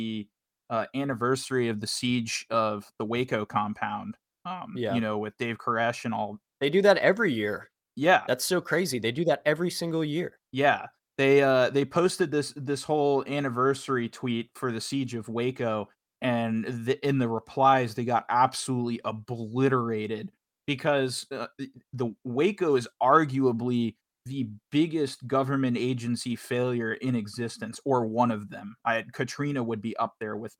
the uh, anniversary of the siege of the Waco compound. Um, yeah. you know, with Dave Koresh and all. They do that every year. Yeah, that's so crazy. They do that every single year. Yeah, they uh, they posted this this whole anniversary tweet for the siege of Waco, and the, in the replies they got absolutely obliterated because uh, the Waco is arguably the biggest government agency failure in existence, or one of them. I Katrina would be up there with